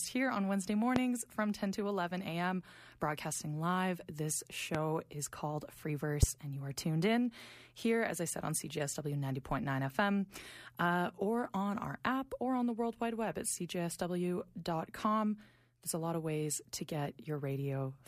here on Wednesday mornings from 10 to 11 a.m. broadcasting live. This show is called Free Verse, and you are tuned in here, as I said, on CJSW 90.9 FM, uh, or on our app, or on the World Wide Web at cjsw.com there's a lot of ways to get your radio